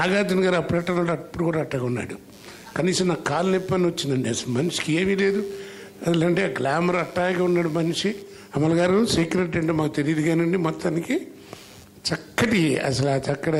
నాగార్జున గారు అప్పుడెట్టడు అప్పుడు కూడా అట్టగా ఉన్నాడు కనీసం నాకు కాలు నొప్పని వచ్చిందండి అసలు మనిషికి ఏమీ లేదు ఆ గ్లామర్ అట్టాగా ఉన్నాడు మనిషి అమలు గారు సీక్రెట్ అంటే మాకు తెలియదు కానండి మొత్తానికి చక్కటి అసలు ఆ చక్కటి